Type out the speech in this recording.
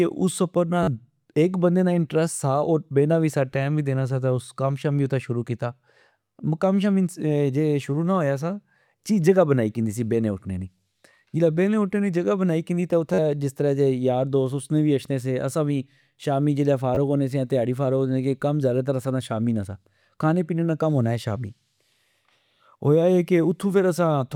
اس اپر نا اک بندے نا انٹرسٹ سا اور بینا وی سا ٹئم وی دینا سا تہ کم شم وی شروع کیتا ۔کم شم اجے شروع نا ہویا سا ،چیز جگہ بنائی کندی سی بینے اٹھنے نی ۔جلہ بینے اٹھنے نی جگہ بنائی کندی تہ اتھہ یار دوست اسنے وی اچھنے سے اسا وی شامی جس الہ فارغ ہونے سیا تیاڑی ہونے سیا کیاکہ کم ذئدہ تر اسا نا شامی نا سا کھانے پینے نا کم ہونا اے شامی ۔ہویا اے کہ اتھو اسا